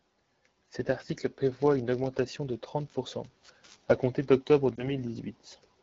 Cet article prévoit une augmentation de trente pourcent, à compter d’octobre deux mille dix-huit.